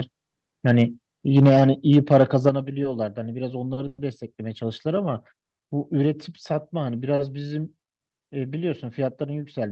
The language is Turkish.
hani yine yani iyi para kazanabiliyorlardı. Hani biraz onları desteklemeye çalıştılar ama bu üretip satma hani biraz bizim e, biliyorsun fiyatların yükselmesi